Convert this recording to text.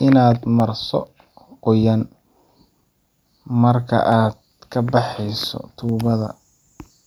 inaad marso qoyaan marka aad ka baxayso tubbada.